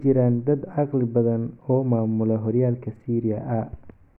jiraan dad caqli badan oo maamula horyaalka Serie A?"